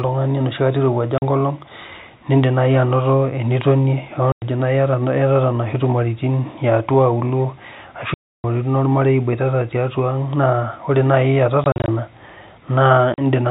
oltung'ani enoshi kata irowuaja enkolong' niindim nai anoto enitonie, matejo nai iyata iyatata inoshi tumoritin ee atua aulo ashu entumoritin ormarei iboitata tiatua ang', naa ore nai iyatata nena naa iindim naa